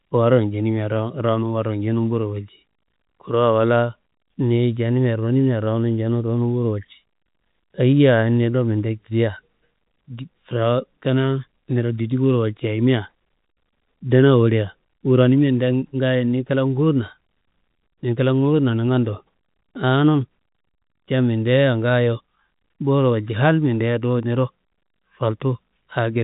warum jenimia rawunumu warumu jenum boro walci, kuru awo la niyi jenimia ronimia rawunumu jenum ronum boro walci, ayiye minde niro jidia (inetelligible) knaa niro didi boro walci, ayimia duna wollia, wuranimia nda ngaayo ni kla nguwuna nin kla nguwuna nangando awonun ca mindea ngaayo boro walci, hal mindea ngaayo niro faltu awo